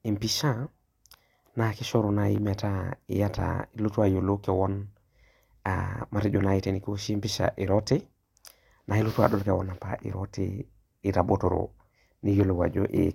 empisha na kishoru nai metaa ilotu ayiolou kewon matejo nai tenikiwoshu pisha ira oti nailotu adol kewon iraoti itabotoro niyiolou ajo e